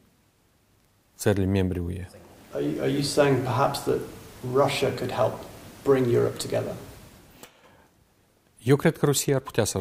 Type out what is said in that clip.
țările membre UE. Are you, are you saying perhaps that Russia could help bring Europe together? Eu cred că Rusia ar putea să